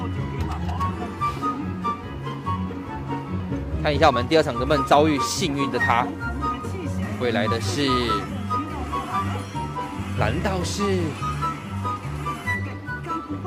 看一下我们第二场能不能遭遇幸运的他。未来的事？难道是？应该不